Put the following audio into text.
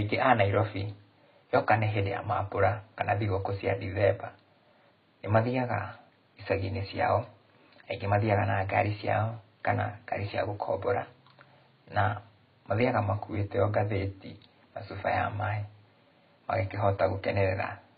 aingĩ a Nairobi, yoka nĩ hĩndĩ ya mambũra, kana thigũkũ cia Ndithemba, nĩmathiaga, icagi-inĩ ciao. Aingĩ mathiaga na ngari ciao, kana, ngari cia gũkombora. Na, mathiaga makuĩte o ngathĩti, na cuba ya maĩ, magakĩhota gũkenerera,